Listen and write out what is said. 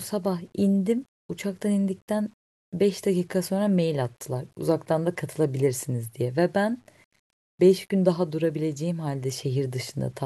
sabah indim. Uçaktan indikten 5 dakika sonra mail attılar. Uzaktan da katılabilirsiniz diye. Ve ben Beş gün daha durabileceğim halde şehir dışında